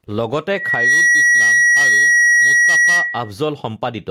লগতে খাইৰুল ইছলাম আৰু মুস্তাফা আফজল সম্পাদিত